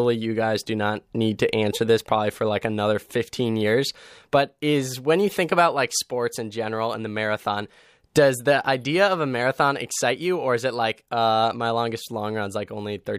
you guys do not need to answer this probably for like another 15 years. But is when you think about like sports in general and the marathon, does the idea of a marathon excite you, or is it like uh, my longest long run is like only 13